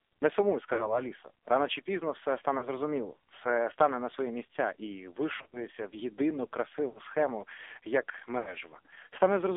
Не сумуй, сказала Аліса. Рано чи пізно все стане зрозуміло, все стане на свої місця і вишукується в єдину красиву схему, як мережева. Стане